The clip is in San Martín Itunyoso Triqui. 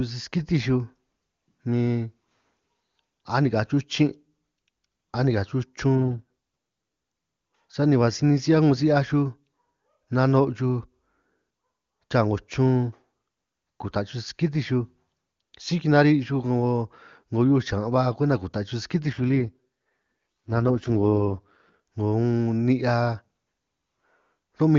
siskitinj xuj ni anikaj xuj 'ngo chin' anikaj xuj chrun, sani ba sinin si 'hiaj 'ngo si 'hiaj xuj nanon' xuj raa 'ngo chrun kuta' chuj siskitinj xuj, si kanari' xuj 'ngo hiu'uj xan ba kwengta kuta' xuj siskitinj li nanon' xuj 'ngo un ni'hia, ro'min